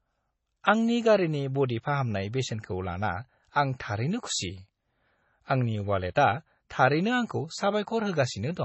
आंनि गारिनि ब'डि फाहामनाय बेसेनखौ लाना आं थारैनो खुसि; आंनि वालेटआ थारैनो आंखौ साबायखर होगासिनो